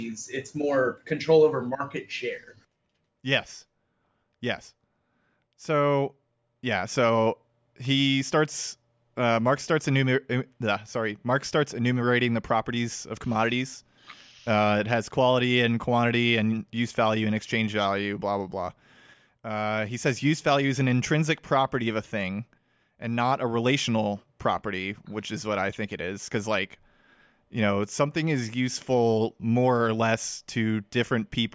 it's more control over market share yes Yes. So, yeah. So he starts. Uh, Mark starts enumer- uh, Sorry, Mark starts enumerating the properties of commodities. Uh, it has quality and quantity and use value and exchange value. Blah blah blah. Uh, he says use value is an intrinsic property of a thing, and not a relational property, which is what I think it is. Because like, you know, something is useful more or less to different